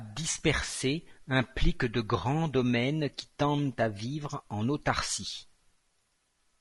dispersé implique de grands domaines qui tendent à vivre en autarcie.